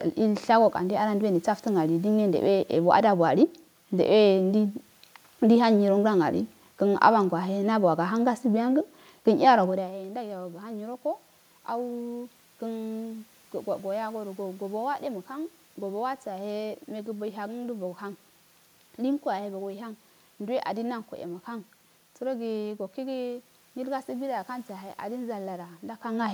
kan duwe nendəshaso annduwe a na saftan ali limye ndweuwe yebo adalbuali ndeuwe nduhana nyiro ngadal ali gan abango wahe logo a hana gasuguiali gan iyarogo yaha nda yasagi ga han yrri ko du gan han gobonso yahe mega boihagəndo banghaoom linko yahe bogo nano nduwe adin anko yahe mughan sərogi gokigi nyingaba ugii da ngahanso yahe adin zauada dag hang